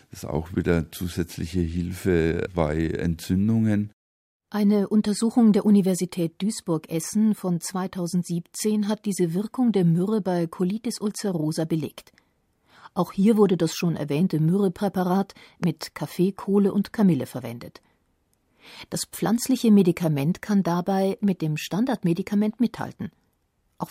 Das ist auch wieder zusätzliche Hilfe bei Entzündungen eine Untersuchung der Universität Duisburg-Essen von 2017 hat diese Wirkung der Myrrhe bei Colitis ulcerosa belegt. Auch hier wurde das schon erwähnte Myrrhepräparat mit Kaffee, Kohle und Kamille verwendet. Das pflanzliche Medikament kann dabei mit dem Standardmedikament mithalten. Auch